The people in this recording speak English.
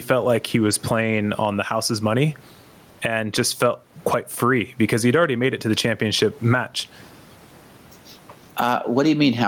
felt like he was playing on the house's money, and just felt quite free because he'd already made it to the championship match. Uh, what do you mean